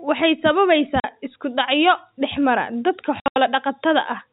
waxay sababaysaa isku dhacyo dhexmara dadka xoolo dhaqatada ah.